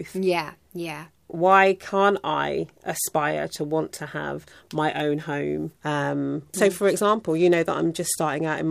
Yeah, yeah. Why can't I aspire to want to have my own home? Um, so, mm. for example, you know that I'm just starting out in